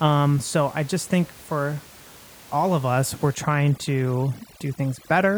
Um, so I just think for all of us, we're trying to do things better.